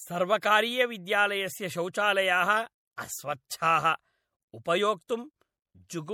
प्रेक्षकाः हर्षोद्गारार्थं सङ्केतान् प्राप्नुवन्ति स्म